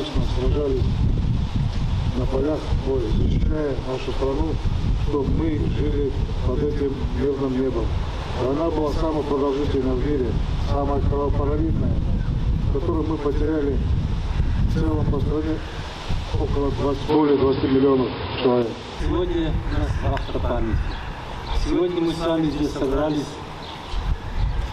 сражались на полях, защищая нашу страну, чтобы мы жили под этим мирным небом. Война была самая продолжительная в мире, самая кровопролитная, которую мы потеряли в целом по стране около 20, более 20 миллионов человек. Сегодня у нас Сегодня мы с вами здесь собрались,